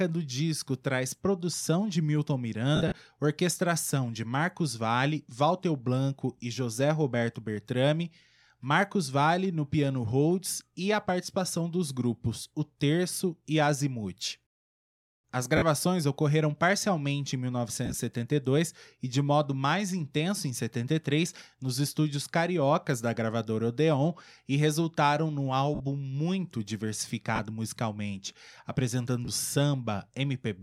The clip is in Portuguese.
do disco traz produção de Milton Miranda, orquestração de Marcos Vale, Walter Blanco e José Roberto Bertrame, Marcos Vale no piano Rhodes e a participação dos grupos O Terço e Azimuth. As gravações ocorreram parcialmente em 1972 e de modo mais intenso em 73 nos estúdios cariocas da gravadora Odeon e resultaram num álbum muito diversificado musicalmente, apresentando samba, MPB,